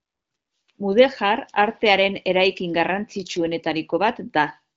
Mudejar artearen eraikin garrantzitsuenetariko bat da.